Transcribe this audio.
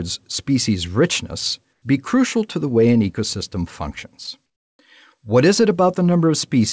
words, species richness, be crucial to the way an ecosystem functions? What is it about the number of species